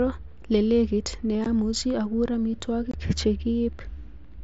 lelekit neamuchi akur amitwogik chekiib